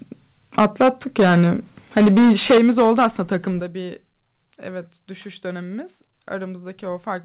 atlattık yani hani bir şeyimiz oldu aslında takımda bir evet düşüş dönemimiz. Aramızdaki o